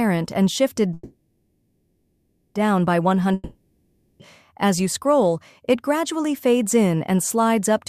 and shifted down by 100 As you scroll, it gradually fades in and slides up